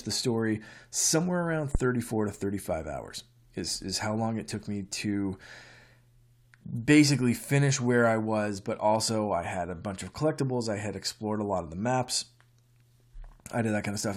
the story somewhere around 34 to 35 hours is is how long it took me to basically finish where I was, but also I had a bunch of collectibles. I had explored a lot of the maps. I did that kind of stuff.